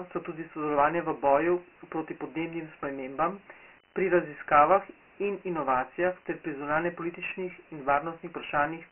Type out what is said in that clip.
so tudi sodelovanje v boju proti podnebnim spremembam, pri raziskavah in inovacijah ter pri zunanjepolitičnih in varnostnih vprašanjih